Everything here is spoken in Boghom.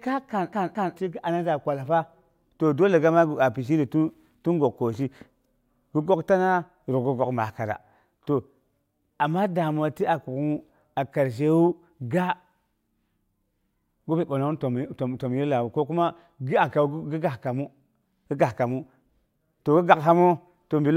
ka kaan ti gi ana da kwalfa ti, dole gama akin shiri tiwu ti guk koshi ni pyoktangngaak rabo bagghmadu, kaza to ama damuwa ti a, kuk'ungngu, a karshewu ga gi gaksamu ga bi bwallang təmyii lag'aiyu, to gi kagkaamu to